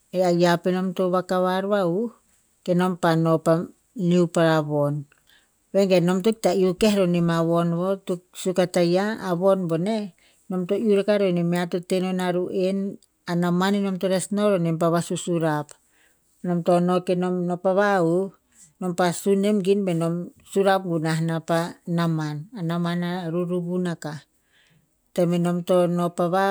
aya penom to vakavar va'hu, kenom pa no pa new para von. Vengen nom to ita iuh keh roh a nem a von vo suk a taia a von boneh, nom to iuh rakar nem ya to tenenah ru'en a naman nom to res no pa va susurap. Nom to no kenom no pa va'huv, nom pa sun nem gin benom surap gunah na pa naman, a naman a ruruvun akah. Tem enom to no pa